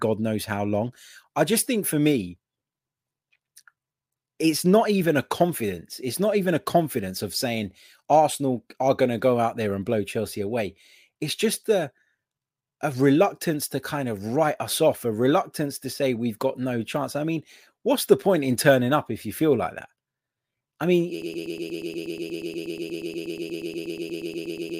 God knows how long. I just think for me, it's not even a confidence. It's not even a confidence of saying Arsenal are going to go out there and blow Chelsea away. It's just the a reluctance to kind of write us off, a reluctance to say we've got no chance. I mean, what's the point in turning up if you feel like that? I mean, even